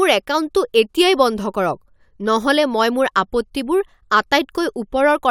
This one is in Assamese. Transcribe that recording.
মোৰ একাউণ্টটো এতিয়াই বন্ধ কৰক, নহ'লে মই মোৰ আপত্তিবোৰ আটাইতকৈ ওপৰৰ